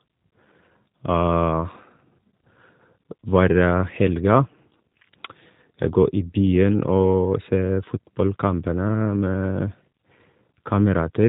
Hver helga, jeg gå i byen og se fotballkampene med kamerater.